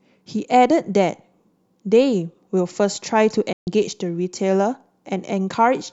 he added that they will first try to engage the retailer and encourage